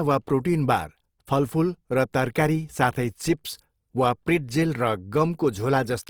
वा protein bar, फलफुल र तरकारी, साथै चिप्स वा प्रिट्जेल र गमको झोला जस्ता